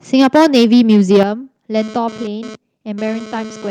Singapore Navy Museum Lentor Plain and Maritime Square